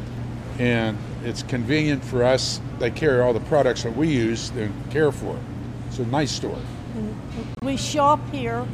And it's convenient for us. They carry all the products that we use and care for. It's a nice store. Mm-hmm. we shop here